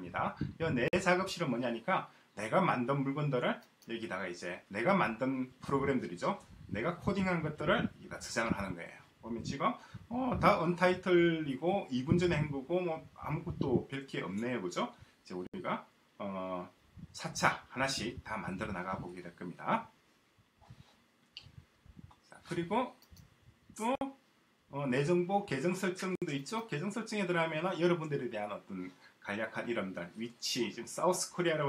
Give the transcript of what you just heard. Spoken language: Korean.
바랍니다. 내 작업실은 뭐냐니까 내가 만든 물건들을 여기다가 이제 내가 만든 프로그램들이죠. 내가 코딩한 것들을 여기다 저장을 하는 거예요. 보면 지금 어, 다 언타이틀이고 2분 전에 행거고 뭐 아무것도 별게 없네요. 그죠? 이제 우리가 어, 4차 하나씩 다 만들어 나가 보게 될 겁니다. 자, 그리고 또 어, 내정보 계정 설정도 있죠. 계정 설정에 들어가면 여러분들에 대한 어떤 간략한 이름들, 위치, 지금 사우스 코리아라고